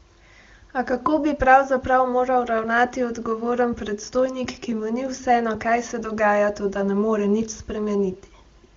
A kako bi pravzaprav moral ravnati odgovoren predstojnik, ki mu ni vseeno, kaj se dogaja, toda ne more nič spremeniti?